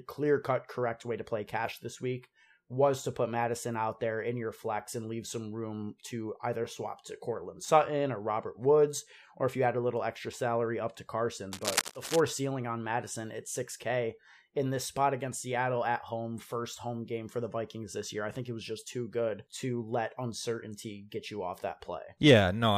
clear cut correct way to play cash this week was to put Mattison out there in your flex and leave some room to either swap to Courtland Sutton or Robert Woods, or if you had a little extra salary up to Carson. But the floor ceiling on Madison at 6K in this spot against Seattle at home, first home game for the Vikings this year. I think it was just too good to let uncertainty get you off that play. Yeah, no,